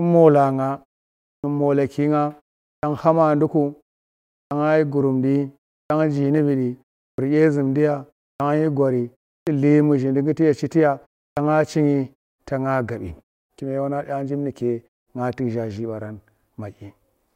mola nga nu mola ki nga tang kha ma aduki, ta nga shi qurumdi tanji mu vidi tu vur zhezumdi ya tanshi gori tu dlii muzhindi kye ghuti ya ta nga chinyi ta nga gapbi kume wanang kye njip nuke nga tik jhazhii mbaran madyi.